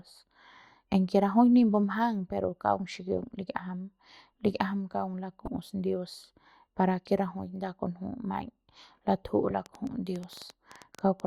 aunque rajuik ni bumjang pero kaung xikiung likiajam likiajam kaung laku'us dios para ke rajuik nda kunju maiñ latju'u laku'uts dios kauk